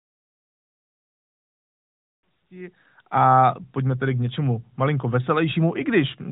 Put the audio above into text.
podcastu i do minulosti a pojďme tedy k něčemu malinko veselějšímu, i když,